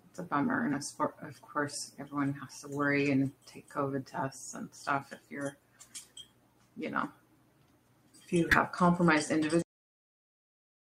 it's a bummer, and of course, everyone has to worry and take COVID tests and stuff if you're, you know, if you have compromised individuals probably